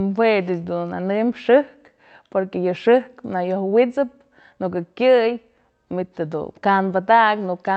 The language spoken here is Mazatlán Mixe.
Jue ëch dun nëmëm xëjk porque yë xëjk nëyojwi'isëp në ko'o kyëy, manytë dun ka'an bëdakëp, në ko'o